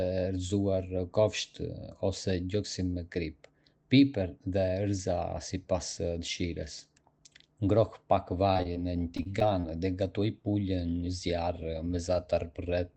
erëzuar kofshët ose gjoksin me kripë, piper dhe erëza sipas dëshirës. Ngroh pak vaj në një tigan dhe gatuaj pulën në zjarr mesatar për rreth